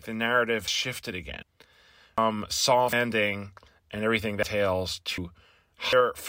the narrative shifted again from soft landing and everything that entails to higher for